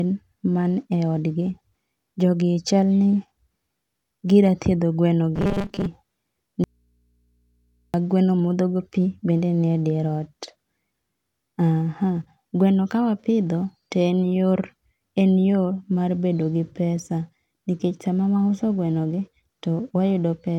man e od gi. Jogie chalni gida thiedho gweno gi eki. ma gweno modho go pii bende nie dier ot um gweno ka wapidho, to en yor en yo mar bedo gi pesa nikech sama wauso gweno gi to wayudo